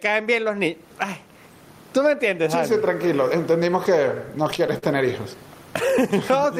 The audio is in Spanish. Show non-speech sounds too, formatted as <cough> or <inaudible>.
caen bien los niños. Ay, tú me entiendes. Sí, sí, tranquilo. Entendimos que no quieres tener hijos. <laughs> no, sí